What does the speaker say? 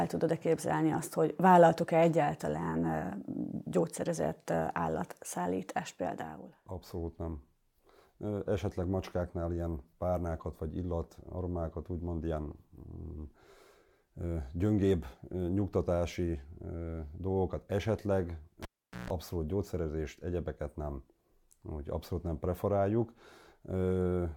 tudod-e képzelni azt, hogy vállaltok-e egyáltalán gyógyszerezett állatszállítást például? Abszolút nem. Esetleg macskáknál ilyen párnákat, vagy illat, aromákat, úgymond ilyen mm, gyöngébb nyugtatási dolgokat esetleg, abszolút gyógyszerezést, egyebeket nem, hogy abszolút nem preferáljuk.